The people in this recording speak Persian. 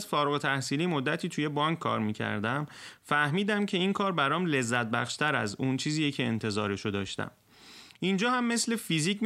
فارغ تحصیلی مدتی توی بانک کار میکردم فهمیدم که این کار برام لذت بخشتر از اون چیزیه که انتظارشو داشتم اینجا هم مثل فیزیک